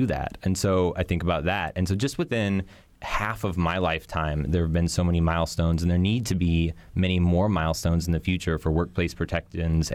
that. And so I think about that. And so just within half of my lifetime, there have been so many milestones, and there need to be many more milestones in the future for workplace protections